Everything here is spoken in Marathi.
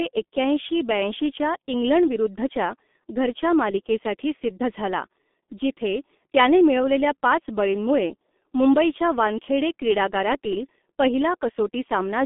एक्याऐंशी ब्याऐंशीच्या इंग्लंडविरुद्धच्या घरच्या मालिकेसाठी सिद्ध झाला, जिथे त्याने मिळवलेल्या पाच बळींमुळे मुंबईच्या वानखेडे क्रीडागारातील पहिला कसोटी सामना